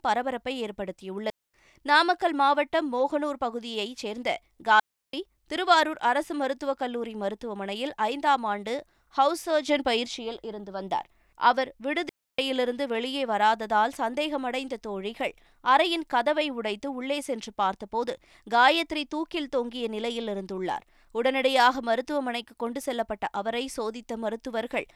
பரபரப்பை ஏற்படுத்தியுள்ளது நாமக்கல் மாவட்டம் மோகனூர் பகுதியைச் சேர்ந்த காயத்ரி திருவாரூர் அரசு மருத்துவக் கல்லூரி மருத்துவமனையில் ஐந்தாம் ஆண்டு ஹவுஸ் சர்ஜன் பயிற்சியில் இருந்து வந்தார் அவர் விடுதி அறையிலிருந்து வெளியே வராததால் சந்தேகமடைந்த தோழிகள் அறையின் கதவை உடைத்து உள்ளே சென்று பார்த்தபோது காயத்ரி தூக்கில் தொங்கிய நிலையில் இருந்துள்ளார் உடனடியாக மருத்துவமனைக்கு கொண்டு செல்லப்பட்ட அவரை சோதித்த மருத்துவர்கள்